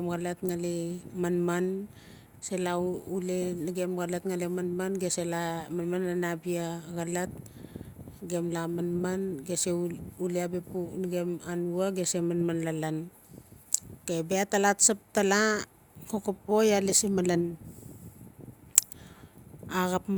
colot ngali manman gem se la uuli nagem xolot ngali manman nan abia xolot gem la manman gem se nagem anua gem se manman okay bia iaa ta tsap tala kokopo laa lasi malan axap